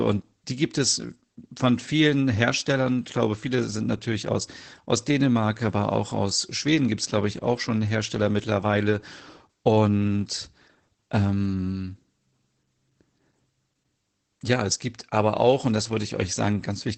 Und die gibt es von vielen Herstellern, ich glaube, viele sind natürlich aus, aus Dänemark, aber auch aus Schweden gibt es, glaube ich, auch schon Hersteller mittlerweile. Und ähm, ja, es gibt aber auch, und das wollte ich euch sagen, ganz